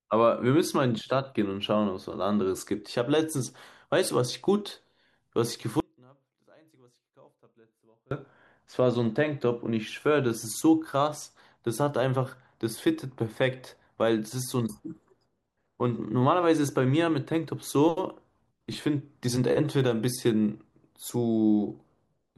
Aber wir müssen mal in die Stadt gehen und schauen, ob es was anderes gibt. Ich habe letztens, weißt du, was ich gut, was ich gefunden Woche, es war so ein Tanktop und ich schwöre, das ist so krass. Das hat einfach, das fittet perfekt, weil es ist so ein Und normalerweise ist bei mir mit Tanktops so, ich finde, die sind entweder ein bisschen zu,